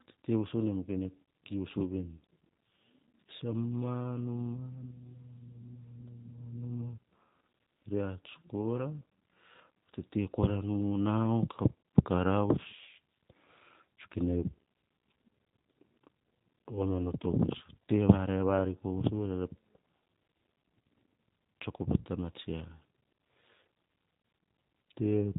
tete vosuem nem kene ki voso veni. Sasama noma, noma, noma, noma, re ats kora tete korai nu nau, karaus, tsue kene vama noto voso. Te va rai variko voso ka tsiako ta matsi ar, te